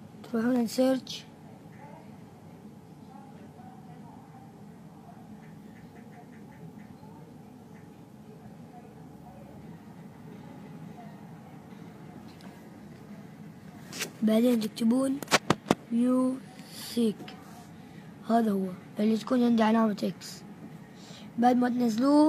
تروحون السيرش بعدين تكتبون سيك هذا هو اللي تكون عندي علامة اكس بعد ما تنزلوه